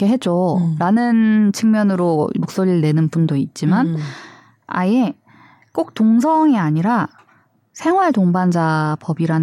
해줘라는 음. 측면으로 목소리를 내는 분도 있지만 음. 아예 꼭 동성이 아니라 생활 동반자 법이라는